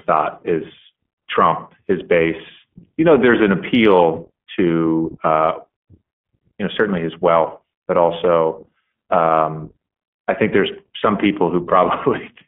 thought is Trump, his base. You know, there's an appeal to uh, you know, certainly his wealth, but also, um, I think there's some people who probably,